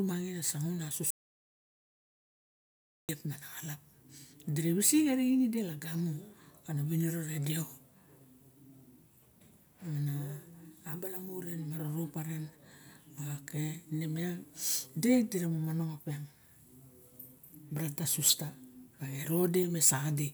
marumangin a sungaun asusait ana winiro re sev ana abalamu ma rorop pasen se dira manong opiang brata susa opa ero de me saxa de